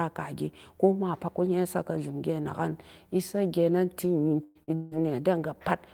ka ga'an ko ma pat ku yeen sat- kee jum gee naken e sat ga'an e no tee mum e doniya den ga pat